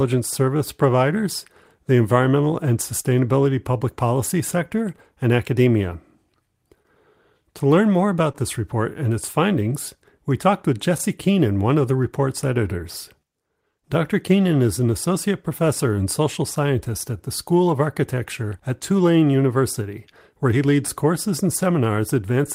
service providers, the environmental and sustainability public policy sector, and academia. To learn more about this report and its findings, we talked with Jesse Keenan, one of the report's editors. Dr. Keenan is an associate professor and social scientist at the School of Architecture at Tulane University where he leads courses and seminars advancing